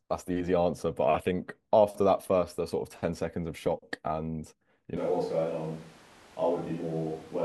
that's the easy answer. But I think after that first the sort of 10 seconds of shock and you know what's going on, I would be more well